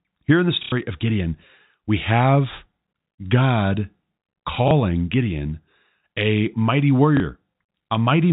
here in the story of Gideon, we have God calling Gideon a mighty warrior a mighty